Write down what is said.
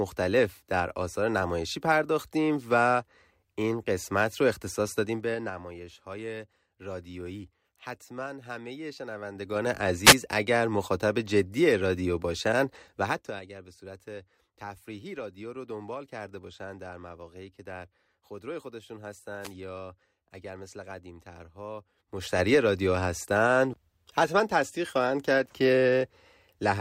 مختلف در آثار نمایشی پرداختیم و این قسمت رو اختصاص دادیم به نمایش های رادیویی حتما همه شنوندگان عزیز اگر مخاطب جدی رادیو باشند و حتی اگر به صورت تفریحی رادیو رو دنبال کرده باشند در مواقعی که در خودروی خودشون هستن یا اگر مثل قدیمترها مشتری رادیو هستن حتما تصدیق خواهند کرد که